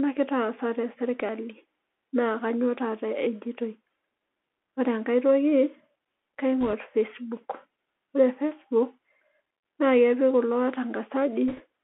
nagira aasa te sirkali. naa kainyioo taata ejitoi. ore enkae toki, kaing'or Facebook ore Facebook naa kepik kulo watangazaji